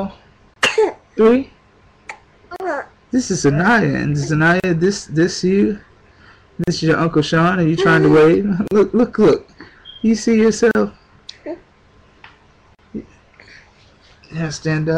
Three. This is Anaya, and Anaya, this this you. This is your Uncle Sean. Are you trying to mm-hmm. wave? Look, look, look. You see yourself? Yeah. stand